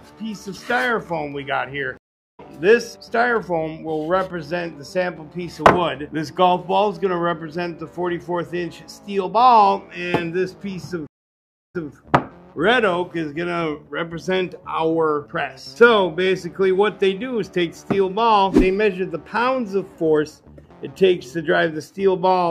piece of styrofoam we got here. this styrofoam will represent the sample piece of wood. This golf ball is going to represent the 44th inch steel ball and this piece of Red Oak is gonna represent our press. So basically what they do is take steel ball, they measure the pounds of force it takes to drive the steel ball